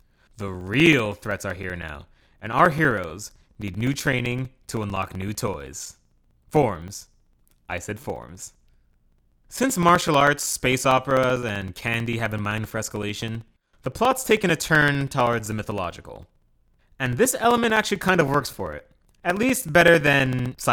The real threats are here now, and our heroes need new training to unlock new toys. Forms. I said forms. Since martial arts, space operas, and candy have in mind for escalation, the plot's taken a turn towards the mythological. And this element actually kind of works for it, at least better than